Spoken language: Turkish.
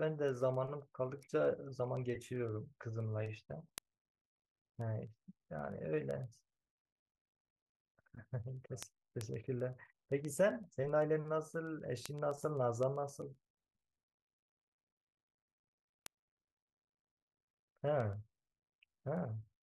ben de zamanım kaldıkça zaman geçiriyorum kızımla işte. Ha, yani öyle. Tes- Teşekkürler. Peki sen? Senin ailen nasıl? Eşin nasıl? Nazan nasıl? Ha, ha.